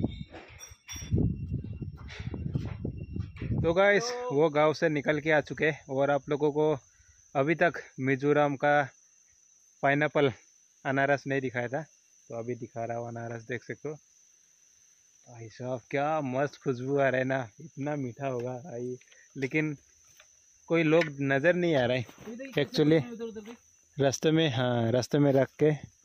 तो गाइस वो गांव से निकल के आ चुके हैं और आप लोगों को अभी तक मिजोरम का पाइन अनारस नहीं दिखाया था तो अभी दिखा रहा हूँ अनारस देख सकते हो भाई साहब क्या मस्त खुशबू आ रहा है ना इतना मीठा होगा भाई लेकिन कोई लोग नज़र नहीं आ रहे एक्चुअली रास्ते में हाँ रास्ते में रख के